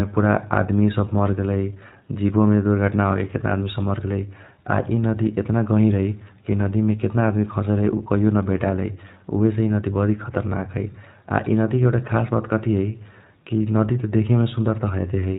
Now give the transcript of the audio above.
पूरा आदमी सब मर्गेलै। जीपोमे दुर्घटना होके केतन आदमी सब मार्गेलै। आ इ नदी एतना गहीर है कि नदीमे केतन अदमी सब खसल है उ कहियो न भेटाएल है। उहेसे इ नदी बरी खतरनाक है। आ इ नदीके एउटा खास बात कथी है कि इ नदी देखेमे सुंदर त हैते है